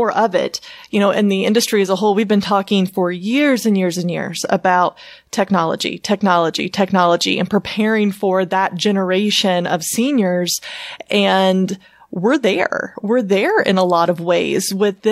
of it. You know, in the industry as a whole, we've been talking for years and years and years about technology, technology, technology, and preparing for that generation of seniors, and we're there. We're there in a lot of ways with